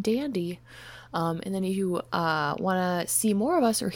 dandy. Um, and then if you uh, want to see more of us or hear